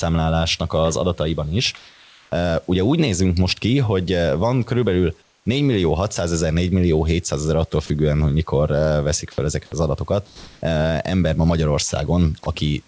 népszámlálásnak az adataiban is. Eh, ugye úgy nézünk most ki, hogy eh, van körülbelül 4 millió 600 ezer, 4 millió 700 ezer, attól függően, hogy mikor veszik fel ezeket az adatokat, ember ma Magyarországon, aki